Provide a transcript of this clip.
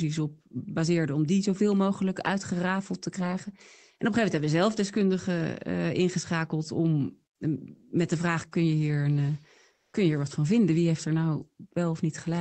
op baseerden, om die zoveel mogelijk uitgerafeld te krijgen. En op een gegeven moment hebben we zelf deskundigen eh, ingeschakeld om ehm, met de vraag: kun je, hier een, eh, kun je hier wat van vinden? Wie heeft er nou wel of niet